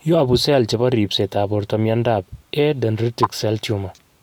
yopu cell chepo rispset ap porto miondap A dendritic cell tumo.